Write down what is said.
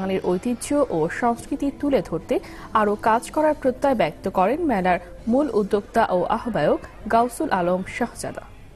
বাঙালির ঐতিহ্য ও সংস্কৃতি তুলে ধরতে আরও কাজ করার প্রত্যয় ব্যক্ত করেন মেলার মূল উদ্যোক্তা ও আহ্বায়ক গাউসুল আলম শাহজাদা